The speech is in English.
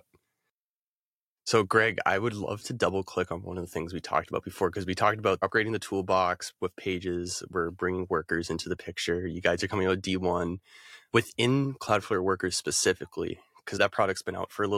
So, Greg, I would love to double click on one of the things we talked about before because we talked about upgrading the toolbox with pages. We're bringing workers into the picture. You guys are coming out with D1 within Cloudflare Workers specifically because that product's been out for a little